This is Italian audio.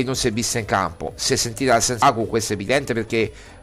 non si è vista in campo. Si è sentita l'assenza Lukaku, questo è evidente perché